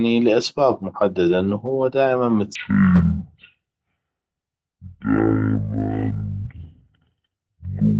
ل اسباب محدده انو هو. دائما متسيد دائما لوه